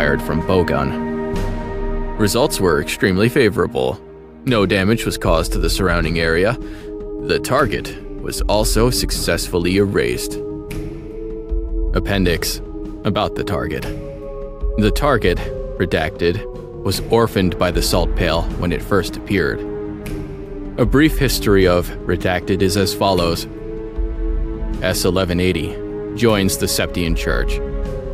Fired from bowgun. Results were extremely favorable. No damage was caused to the surrounding area. The target was also successfully erased. Appendix About the target. The target, redacted, was orphaned by the Salt Pale when it first appeared. A brief history of Redacted is as follows S 1180 joins the Septian Church.